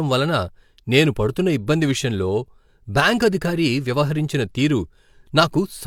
వలన నేను పడుతున్న ఇబ్బంది విషయంలో బ్యాంకు అధికారి వ్యవహరించిన తీరు, నాకు